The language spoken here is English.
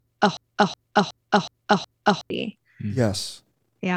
a community. Mm-hmm. Yes. Yeah.